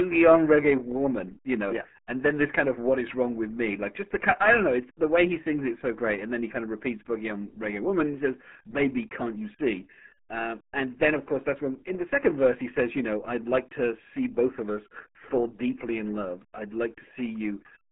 boogie on reggae woman, you know, yeah. and then this kind of what is wrong with me, like just the I don't know, it's the way he sings it's so great, and then he kind of repeats boogie on reggae woman. He says, "Baby, can't you see?" Um, and then, of course, that's when in the second verse he says, "You know, I'd like to see both of us fall deeply in love. I'd like to see you